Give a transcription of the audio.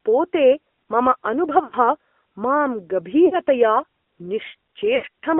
पोते मम अनुभवः मां गभीरतया निश्चेष्टम्